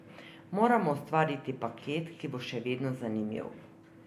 Moramo ustvariti paket, ki bo še vedno zanimiv.